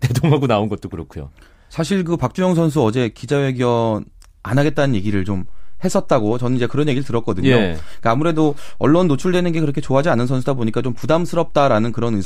대동하고 나온 것도 그렇고요. 사실 그 박주영 선수 어제 기자회견 안 하겠다는 얘기를 좀 했었다고 저는 이제 그런 얘기를 들었거든요. 예. 그러니까 아무래도 언론 노출되는 게 그렇게 좋아하지 않은 선수다 보니까 좀 부담스럽다라는 그런